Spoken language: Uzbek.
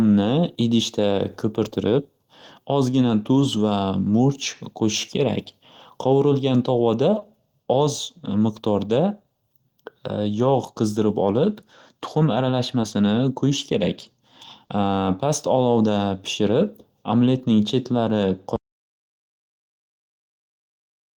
tuxumni idishda ko'pirtirib, ozgina duz va murch qo'shish kerak. Qovurilgan tovada oz miqdorda yog' qizdirib olib tuxum aralashmasini quyish kerak. Past olovda pishirib amletning chetlari